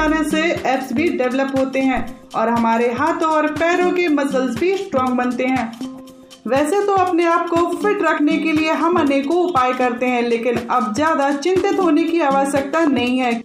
जाने से एप्स भी डेवलप होते हैं और हमारे हाथों और पैरों के मसल्स भी स्ट्रांग बनते हैं वैसे तो अपने आप को फिट रखने के लिए हम अनेकों उपाय करते हैं लेकिन अब ज़्यादा चिंतित होने की आवश्यकता नहीं है